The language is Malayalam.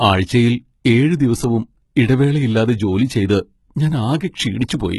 ആഴ്ചയിൽ ഏഴ് ദിവസവും ഇടവേളയില്ലാതെ ജോലി ചെയ്ത് ഞാനാകെ ക്ഷീണിച്ചു പോയി.